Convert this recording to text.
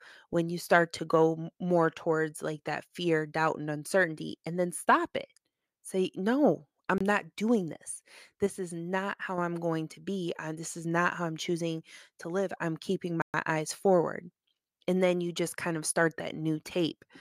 when you start to go more towards like that fear, doubt, and uncertainty, and then stop it. Say, no, I'm not doing this. This is not how I'm going to be. Uh, this is not how I'm choosing to live. I'm keeping my eyes forward. And then you just kind of start that new tape.